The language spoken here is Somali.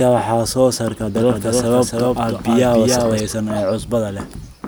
wax soo saarka dalagga sababtoo ah biyaha wasakhaysan ee cusbada leh.